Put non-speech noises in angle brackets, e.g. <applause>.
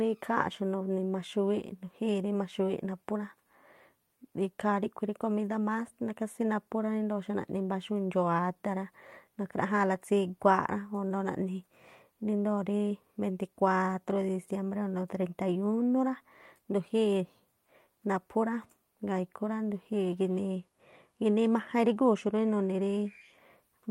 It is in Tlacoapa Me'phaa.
rí <noise> ikháa̱nꞌxu̱ nuni̱ maxúwíꞌ, nu̱jíi̱ rí maxúwíꞌ naphú rá, ikhaa ríkhui̱ rí komidá más kásí naphú rá, i̱ndoo̱ xu naꞌni̱ mbá̱ ndxoo̱ ada̱ rá, nakhráꞌjáa̱nꞌla tsiguaaꞌ rá o̱ ndoo̱ naꞌni ríndoo̱ rí beinti cuátrú de diciembré rá o ndoo̱ treinta wínú rá ndu̱jíi̱ naphú rá, ngaaꞌ ikhú rá ndu̱jíi̱ ginii, ginii̱ majan irígúxu̱ rá rí nuni̱ ri